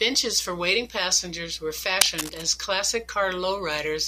Benches for waiting passengers were fashioned as classic car lowriders